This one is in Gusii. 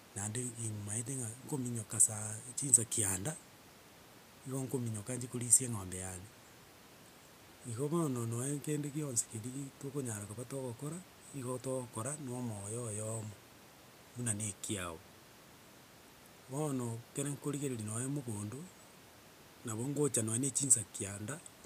naende gimaete ng'a nkominyoka saa chinsa kianda, igo nkominyoka nchi korisia eng'ombe yane. Igo bono nonye kende gionsi keriaaa tokonyara koba togokora, igo togokora na omoyo oyomo, buna na ekiago. Bono, ekere nkorigereria nonye mogondo, nabo ngocha nonye chinsa kianda,